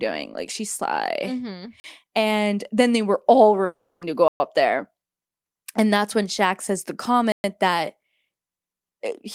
doing? Like she's sly. Mm-hmm. And then they were all to go up there. And that's when Shaq says the comment that eh,